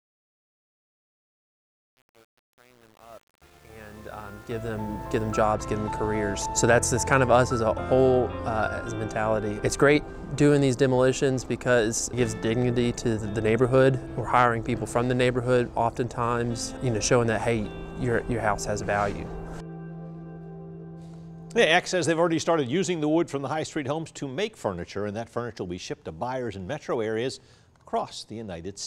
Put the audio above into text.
setting, and um, able to, to, train them up and um, give them give them jobs, give them careers. So that's this kind of us as a whole uh, as a mentality. It's great doing these demolitions because it gives dignity to the neighborhood. We're hiring people from the neighborhood, oftentimes, you know, showing that hey, your, your house has value. Eck, says they've already started using the wood from the High Street homes to make furniture, and that furniture will be shipped to buyers in metro areas across the United